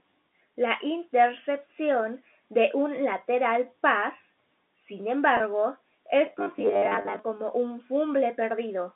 La intercepción de un lateral pass, sin embargo, es considerada como un fumble perdido.